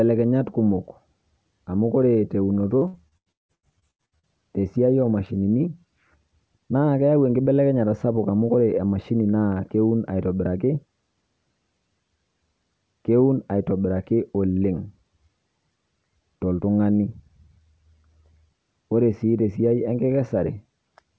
inkibelekenyat kumok amu ore teunoto tesiai oomashinini naa keyau enkibelekenyata sapuk amu ore emashini naa keun aitobiraki kewun aitobiraki oleng toltung'ani ore sii tesiai enkikesare